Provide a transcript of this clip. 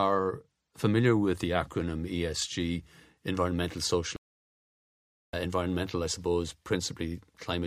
are familiar with the acronym ESG, environmental, social, environmental, I suppose, principally climate